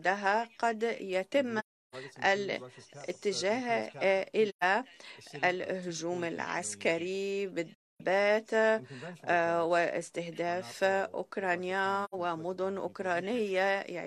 بعدها قد يتم الاتجاه إلى الهجوم العسكري بالدبابات آه، واستهداف أوكرانيا يعني، ومدن أوكرانية يعيش